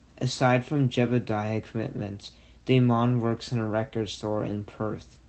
Aside from Jebediah commitments, Daymond works in a record store in Perth.